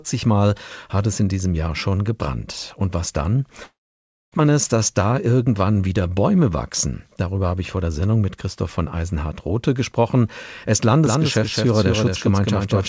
40 Mal hat es in diesem Jahr schon gebrannt. Und was dann? man es, dass da irgendwann wann wieder Bäume wachsen. Darüber habe ich vor der Sendung mit Christoph von Eisenhardt-Rothe gesprochen. Er ist Landesgeschäftsführer der Schutzgemeinschaft Deutscher Wald,